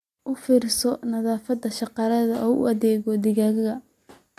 U fiirso nadaafadda shaqaalaha u adeega digaagga.